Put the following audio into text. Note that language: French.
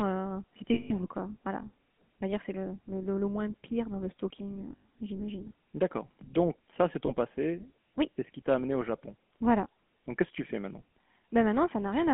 vraiment c'était cool, quoi. Voilà. On va dire c'est le, le, le, moins pire dans le stalking, j'imagine. D'accord. Donc ça, c'est ton passé. Oui. Et ce qui t'a amené au Japon. Voilà. Donc qu'est-ce que tu fais maintenant ben maintenant, ça n'a rien à